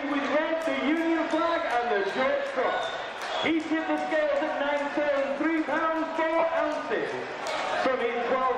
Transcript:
He's hit the scales at 9 stone, 3 pounds 4 ounces. From his 12